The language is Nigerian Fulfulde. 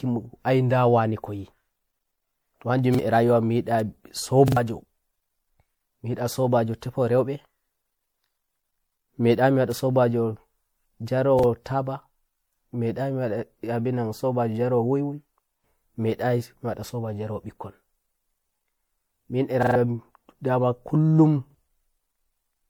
nda wane ko yi'i to hanjum min a rayuwa am mi nyidasobajomi yida sobajo tefowo raubemi medayi mi wada sobajo njarowo taba mi medayi mi wadaabinan sobajo njarawo wiwimi medayi mi wada sobajo njarowo mbikkonmin a rayuwa amdama kullum